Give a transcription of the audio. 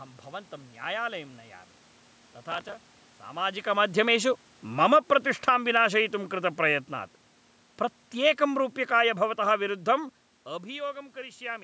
अहं भवन्तं न्यायालयं नयामि, तथा च सामाजिकमाध्यमेषु मम प्रतिष्ठां विनाशयितुं कृतप्रयत्नात्, प्रत्येकं रूप्यकाय भवतः विरुद्धम् अभियोगं करिष्यामि।